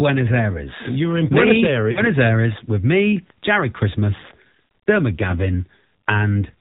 Buenos Aires. You were in Buenos me, Aires. Buenos Aires with me, Jarred Christmas, Diarmuid Gavin, and